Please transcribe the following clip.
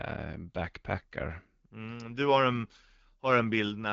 backpackar. Mm, du har en, har en bild när